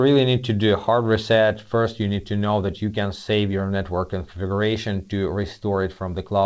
really need to do a hard reset, first you need to know that you can save your network configuration to restore it from the